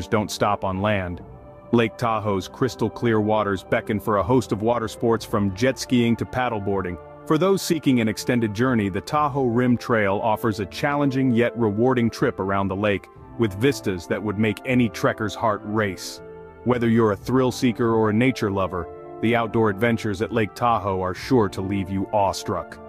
don't stop on land. Lake Tahoe's crystal-clear waters beckon for a host of water sports from jet skiing to paddleboarding. For those seeking an extended journey, the Tahoe Rim Trail offers a challenging yet rewarding trip around the lake, with vistas that would make any trekker's heart race. Whether you're a thrill seeker or a nature lover, the outdoor adventures at Lake Tahoe are sure to leave you awestruck.